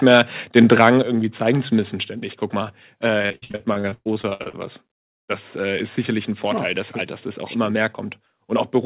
mehr den Drang, irgendwie zeigen zu müssen, ständig. Guck mal, äh, ich werde mal ein ganz großer oder sowas. Das äh, ist sicherlich ein Vorteil ja. des Alters, dass auch immer mehr kommt. Und auch